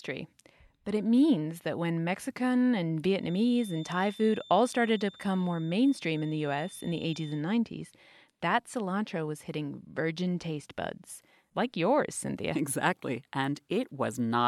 mystery. But it means that when Mexican and Vietnamese and Thai food all started to become more mainstream in the US in the 80s and 90s, that cilantro was hitting virgin taste buds. Like yours, Cynthia. Exactly. And it was not